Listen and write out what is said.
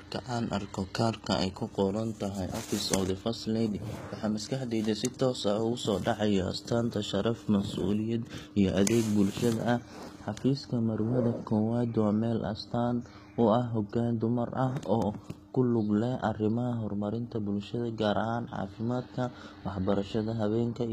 Marka aan arko kaarka ay ku qoran tahay Office of the First Lady, waxa maskaxdayda si toos ah ugu soo dhacaya astaanta sharaf, mas’uuliyad, iyo adeeg bulshada ah. Xafiiska Marwada Koowaad waa meel astaan u ah hoggaan dumar ah oo ku lug leh arrimaha horumarinta bulshada – gaar ahaan caafimaadka, waxbarashada, haweenka